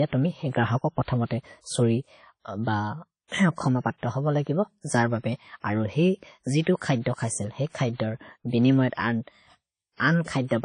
तुमि हेइ ग्रहको पथमते सोरि। भ खम पर्त हो बले गिबो जर् बबे। अरो हेइ जितु खैदुर् खैसिल्। हेइ खैदुर् बिनिमुअत् अन्। अन् खैदुर्